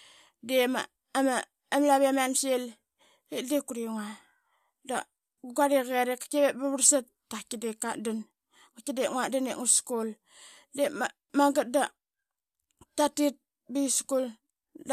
de ama, ama laviam yan ip diip qurlingua da gu garliqa qatan ip qaitkep brarlsat da qaitki de qatan ngua dan ip ngua skul. De maga da tatit ba qi skul